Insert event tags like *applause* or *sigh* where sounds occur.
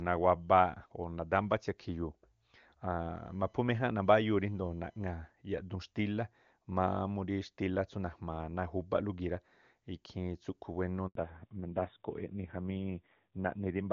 nawabaaꞌ o̱ ndámbá tsiakhi̱yu̱u̱ *hesitation* maphú méjánꞌ nambáyuu ríndoo̱ naꞌŋa̱a̱ yaꞌduun xtílá má murí xtílá tsú najmaa náa̱ júbálú gii̱ rá. Ikhiin tsúꞌkho̱ wénú nda- ndasko̱ꞌ- eꞌni jamí naꞌni rí